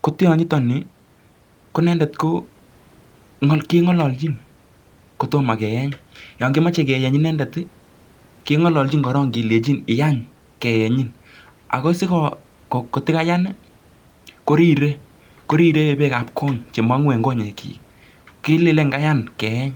ak keng'ololjin inendet sikeeny borto